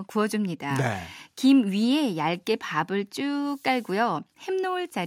구워줍니다. 네. 김 위에 얇게 밥을 쭉 깔고요. 햄 놓을